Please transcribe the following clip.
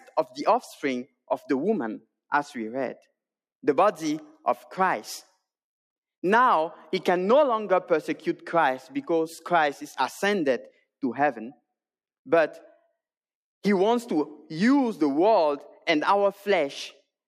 of the offspring of the woman, as we read, the body of Christ. Now he can no longer persecute Christ because Christ is ascended to heaven, but he wants to use the world and our flesh